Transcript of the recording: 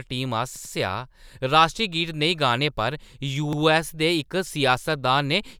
team आसेआ राश्ट्री गीत नेईं गाने पर यूऐस्स दे इक सियासतदान ने